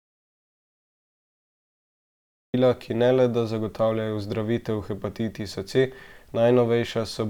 zdravila, ki ne le, da zagotavljajo ozdravitev hepatitisa C, najnovejša so